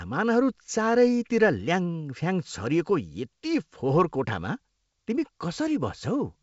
सामानहरू चारैतिर ल्याङफ्याङ छरिएको यति फोहोर कोठामा तिमी कसरी बस्छौ?